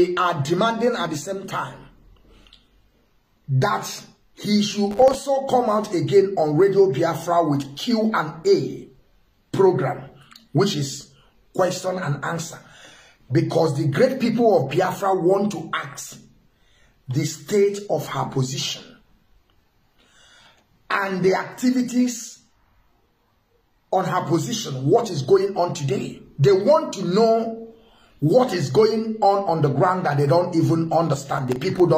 we are demanding at the same time that he should also come out again on Radio Biafra with Q&A program, which is question and answer. Because the great people of Biafra want to ask the state of her position and the activities on her position, what is going on today. They want to know what is going on on the ground that they don't even understand. The people don't